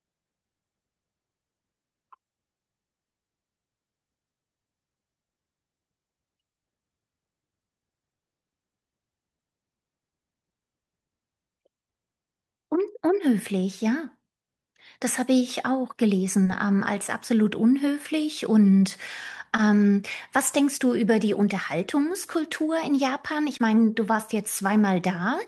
Un unhöflich, ja. Das habe ich auch gelesen, ähm, als absolut unhöflich. Und ähm, was denkst du über die Unterhaltungskultur in Japan? Ich meine, du warst jetzt zweimal da.